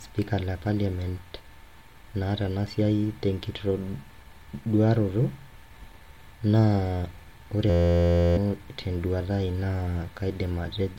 sipika le Parliament naa tena siai tekitoduaroto naa ore te duata ai naa kaidim atejo